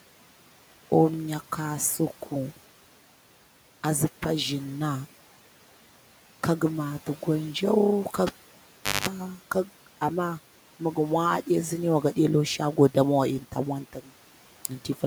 akwa mnya kasuku atsi pazhina ka ngi mati gonjo ka ɗilimta ka amma mi ngi mwa adesi nwa gaɗe lukwa shago damwawa inta mwanti nga anti